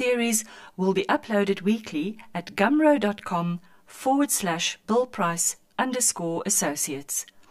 series will be uploaded weekly at gumroad.com forward slash Bill Price underscore associates.